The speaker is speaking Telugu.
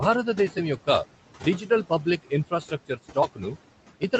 భారతదేశం యొక్క digital public infrastructure stack ను ఇతర